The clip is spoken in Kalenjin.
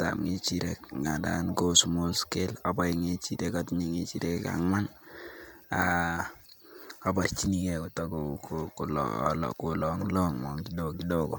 ng'echiriek ng'anda ko small scale atindoi kechiret angwan aah aborchinikee koto kolong longwong kidogo kidogo